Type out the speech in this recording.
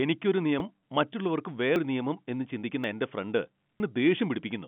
എനിക്ക് ഒരു നിയമം മറ്റുള്ളവർക്ക് വേറൊരു നിയമം എന്ന് ചിന്തിക്കുന്ന എന്റെ ഫ്രണ്ട് എന്നെ ദേഷ്യം പിടിപ്പിക്കുന്നു .